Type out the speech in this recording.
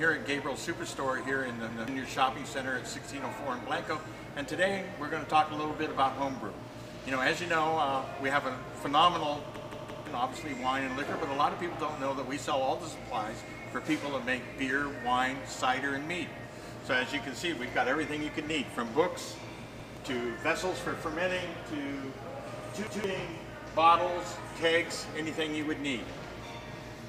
here at Gabriel's Superstore here in the Vineyard Shopping Center at 1604 in Blanco, and today we're going to talk a little bit about homebrew. You know, as you know, uh, we have a phenomenal beer selection, obviously wine and liquor, but a lot of people don't know that we sell all the supplies for people that make beer, wine, cider, and mead. So as you can see, we've got everything you can need, from books, to vessels for fermenting, to tubing, bottles, kegs, anything you would need.